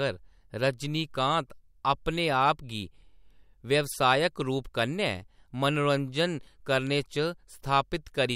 तक्कर रजनीकांत अपने आप गी व्यवसायक रूप कन्नै मनोरंजन करने च स्थापत करी